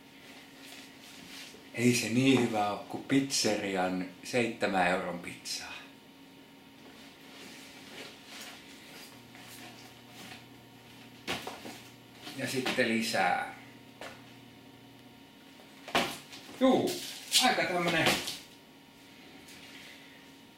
Ei se niin hyvä ole kuin pizzerian 7 euron pizzaa. Ja sitten lisää. Juu, aika tämmönen